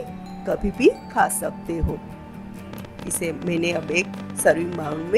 में कभी भी खा सकते हो इसे मैंने अब एक सर्विंग बाउल